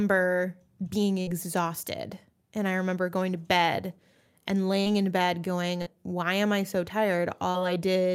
remember being exhausted and I remember going to bed and laying in bed going, "Why am I so tired? All I did